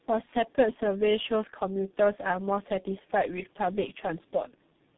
a separate survey shows commuters are more satisfied with public transport